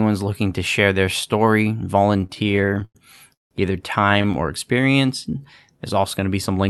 anyone's looking to share their story, volunteer, either time or experience. There's also going to be some